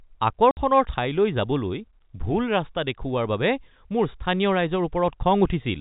আকৰ্ষণৰ ঠাইলৈ যাবলৈ ভুল ৰাস্তা দেখুওৱাৰ বাবে মোৰ স্থানীয় ৰাইজৰ ওপৰত খং উঠিছিল।